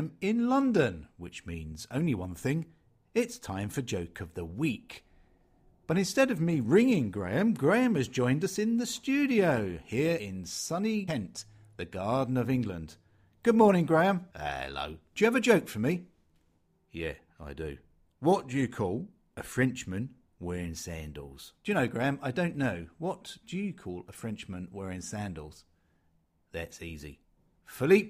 in London, which means only one thing it's time for Joke of the Week. But instead of me ringing Graham, Graham has joined us in the studio here in sunny Kent, the Garden of England. Good morning, Graham. Hello. Do you have a joke for me? Yeah, I do. What do you call a Frenchman wearing sandals? Do you know, Graham, I don't know. What do you call a Frenchman wearing sandals? That's easy. Philippe